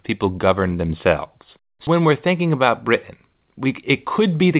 people governed themselves. So when we're thinking about Britain, we, it could be the